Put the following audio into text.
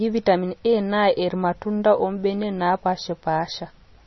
vitamin A naa irmatunda ombenek naapaashipaasha